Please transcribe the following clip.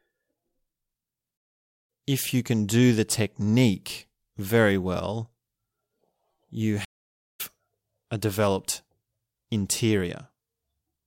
if you can do the technique very well, you have a developed interior.